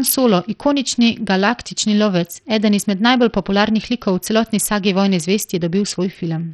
Solo, ikonični, galaktični lovec, eden izmed najbolj popularnih likov v celotni sagi Vojne zvezd je dobil svoj film.